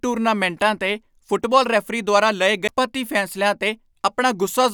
ਟੂਰਨਾਮੈਂਟਾਂ 'ਤੇ football referee ਦੁਆਰਾ ਲਏ ਗਏ ਪੱਖਪਾਤੀ ਫੈਸਲਿਆਂ 'ਤੇ ਆਪਣਾ ਗੁੱਸਾ